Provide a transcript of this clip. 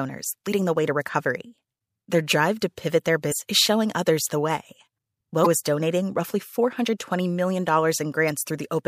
owners leading the way to recovery. Their drive to pivot their business is showing others the way. Wells is donating roughly $420 million in grants through the Open